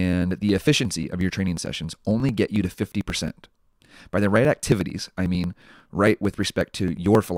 and the efficiency of your training sessions only get you to 50%. By the right activities, I mean right with respect to your